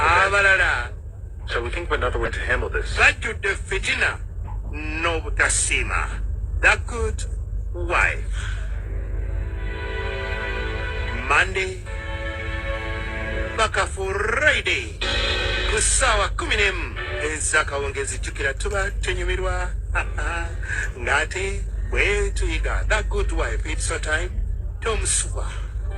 abalala bajjudde fitina n'obutasiima the good wife mande baka fu raiday ku saawa kumi n'emu ezakawunga ezijjukira tuba tunyumirwa ng'ate bwe tuyiga that good wife it's your time tomusuba